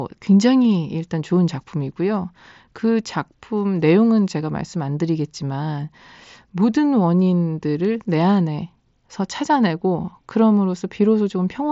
굉장히 일단 좋은 작품이고요. 그 작품 내용은 제가 말씀 안 드리겠지만 모든 원인들을 내 안에 서 찾아내고 그럼으로써 비로소 조금 평온을